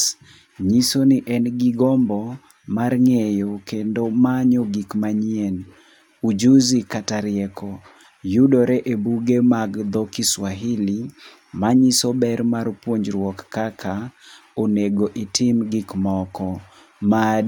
nyiso ni en gi gombo mar ngéyo kendo manyo gik manyien. Ujuzi kata rieko, yudore e buge mag dho kiswahili ma nyiso ber mar puonruok kaka onego itim gik moko.